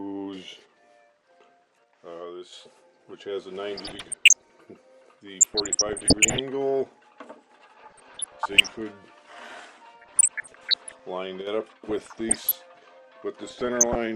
use uh, this which has a 90 degree the 45 degree angle so you could line that up with these Put the center line